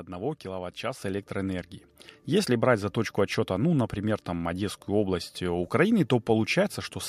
киловатт-часа электроэнергии. Если брать за точку отчета, ну, например, там Одесскую область э, Украины, то получается, что